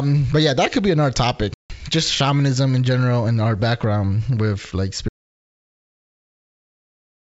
Um, but yeah, that could be another topic. Just shamanism in general and our background with like spirits